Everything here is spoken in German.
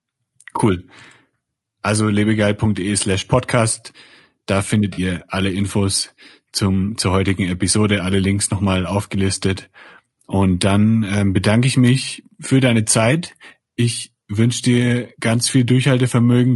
Cool. Also lebegeil.de slash podcast. Da findet ihr alle Infos zum, zur heutigen Episode, alle Links nochmal aufgelistet. Und dann ähm, bedanke ich mich für deine Zeit. Ich wünsche dir ganz viel Durchhaltevermögen,